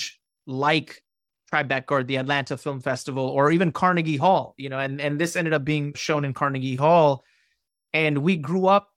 like Tribeca or the Atlanta Film Festival or even Carnegie Hall, you know, and, and this ended up being shown in Carnegie Hall. And we grew up,